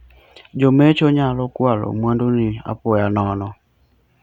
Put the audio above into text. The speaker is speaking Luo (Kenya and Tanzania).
Jomecho nyalo kwalo mwanduni apoya nono.